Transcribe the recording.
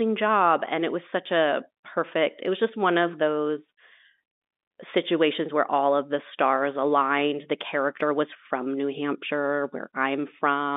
job. And it was such a perfect, it was just one of those situations where all of the stars aligned. The character was from New Hampshire, where I'm from.